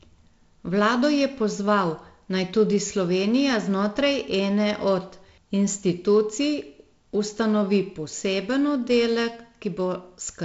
Vlado je pozval, naj tudi Slovenija znotraj ene od institucij ustanovi poseben oddelek, ki bo